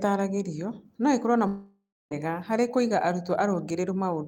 ĩtaaragĩrio, no ĩkorũo na mega harĩ kũiga arutwo arũngĩrĩru maũndũ-inĩ